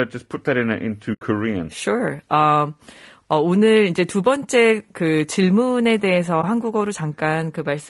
just put that in a, into Korean. Sure. Um, 어, 오늘 이제 두 번째 그 질문에 대해서 한국어로 잠깐 그 말씀을